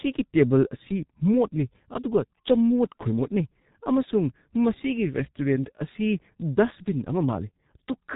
table ꯑꯁꯤ ꯃꯣꯠꯂꯤ ꯑꯗꯨꯒ ꯆꯃꯣꯠ-ꯈꯣꯏꯃꯣꯠꯅꯩ ꯑꯃꯁꯨꯡ ꯃꯁꯤꯒꯤ ꯔꯦꯁꯇꯨꯔꯦꯟꯠ ꯑꯁꯤ ꯗꯁꯠꯕꯤꯟ ꯑꯃ ꯃꯥꯜꯂꯤ,